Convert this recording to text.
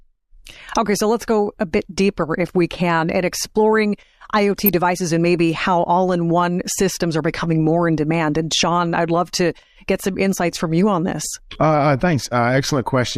Okay, so let's go a bit deeper, if we can, at exploring IoT devices and maybe how all in one systems are becoming more in demand. And Sean, I'd love to get some insights from you on this. Uh, uh, thanks. Uh, excellent question.